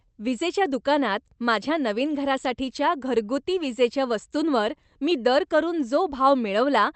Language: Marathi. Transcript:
विजेच्या दुकानात माझ्या नवीन घरासाठीच्या घरगुती विजेच्या वस्तूंवर मी दर करून जो भाव मिळवला